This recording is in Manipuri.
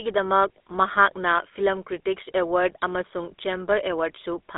ꯑꯁꯤꯒꯤꯗꯃꯛ ꯃꯍꯥꯛꯅ ꯐꯤꯜꯂꯝ ꯀ꯭ꯔꯤꯇꯤꯛ꯭ꯁ ꯑꯦꯋꯥꯔꯗ ꯑꯃꯁꯨꯡ ꯆꯦꯝꯕꯔ ꯑꯦꯋꯥꯔꯗꯁꯨ